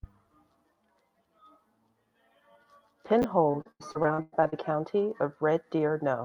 Penhold is surrounded by the county of Red Deer No.